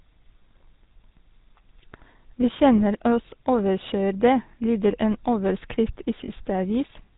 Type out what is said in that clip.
"Vi kjenner oss overkøyrde" , lyder en overskrift i siste avis.